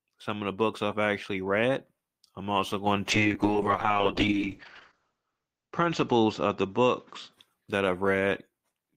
Some of the books I've actually read. I'm also going to go over how the principles of the books that I've read